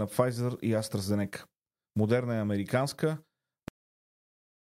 на Pfizer и AstraZeneca. Модерна е американска, китайски